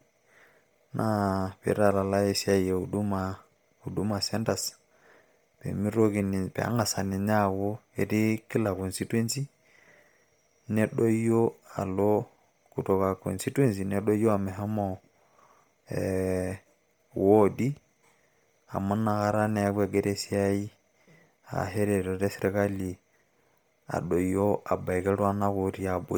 naa piitalalay esiai e huduma centres peeng'asa ninye aaku etii kila constituency nedoyio alo kutoka constituency nedoyio omeshomo Iwoodi amu inakata neeku egira esiai aashu eretototo esirkali adoyio ashu abaiki iltung'anak otii abori.